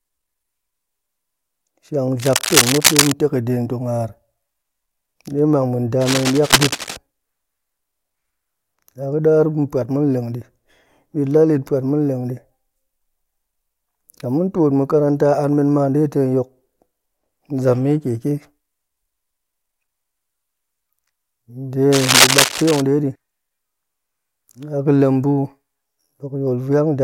shang jap teng ma̱p de ma̱tek dega̱ tong haar de mang ma̱ nda men diak dip daga̱dar ma̱ pa̱t ma̱ leng di bit lalin pa̱t ma̱ leng di, la ma̱ tiot makaranta ma anmen ma de dega̱ yok zam maikeke nde debakpe hok dedi a ga̱ lembu dok yo vuang